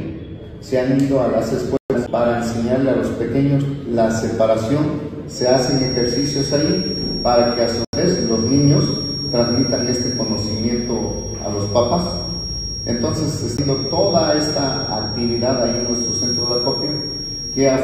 Se han ido a las escuelas para enseñarle a los pequeños la separación, se hacen ejercicios ahí para que a su vez los niños transmitan este conocimiento a los papás. Entonces haciendo toda esta actividad ahí en nuestro centro de acopio que hasta